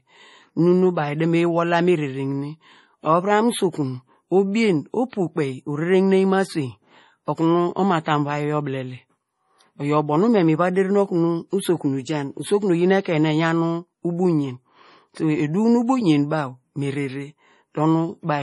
nu nu baw ede me yi wol me rere gine, ovurama usokun obie, opu kpeyi, orere gine mu asuweiný okunu oma ta mu uvai obilele oyor ubo nu me miva dino okunu usokun eja, usokun eyin ekun nu eyan ubo- uyen so eduw nu ubo uyen baw me rere dor baw